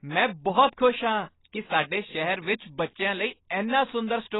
ਮੈਂ ਬਹੁਤ ਖੁਸ਼ ਹਾਂ ਕਿ ਸਾਡੇ ਸ਼ਹਿਰ ਵਿੱਚ ਬੱਚਿਆਂ ਲਈ ਇੰਨਾ ਸੁੰਦਰ ਸਟੋਰ